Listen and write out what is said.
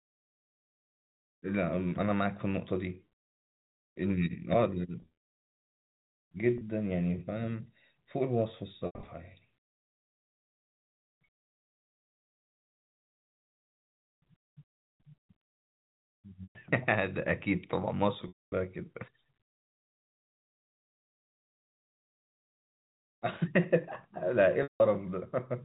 لا انا معاك في النقطه دي إن- اه جدا يعني فاهم فوق الوصف الصراحة يعني ده اكيد طبعا مصر كلها كده لا ايه القرف ده